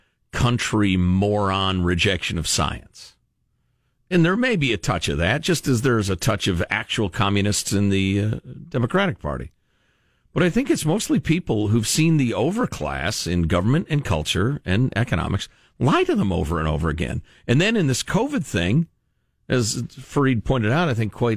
country moron rejection of science. And there may be a touch of that, just as there is a touch of actual communists in the uh, Democratic Party. But I think it's mostly people who've seen the overclass in government and culture and economics lie to them over and over again. And then in this COVID thing, as Fareed pointed out, I think quite